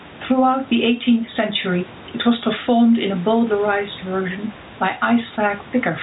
Throughout the eighteenth century it was performed in a bowdlerized version by Isaac